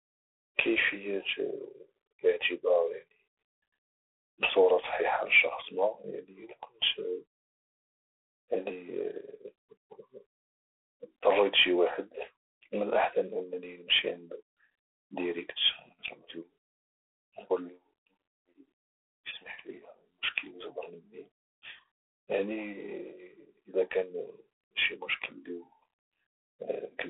كيفيه الاعتذار بصوره صحيحه لشخص ما يعني الا كنت الحق شي واحد من الاحسن انني نمشي عنده ديريكت ونعتذر له نقول له اسمح لي على المشكل اللي صدر مني يعني الا كان شي مشكل اللي هو